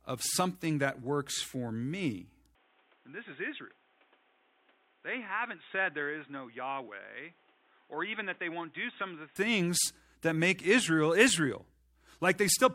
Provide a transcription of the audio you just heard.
of something that works for me. And this is Israel. They haven't said there is no Yahweh, or even that they won't do some of the things that make Israel Israel. Like they still